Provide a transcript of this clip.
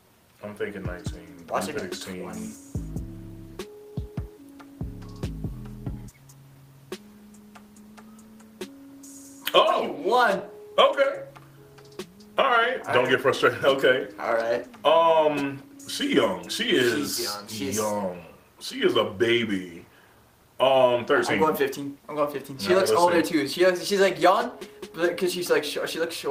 I'm thinking 19. Watch I'm it be 16. 20. Oh, one. Okay. All right. All Don't right. get frustrated. Okay. All right. Um, she young. She is She's young. She's- young. She is a baby. Um, thirteen. I'm going 15. I'm going 15. She looks older too. She looks, she's like young, because she's like short. She looks short,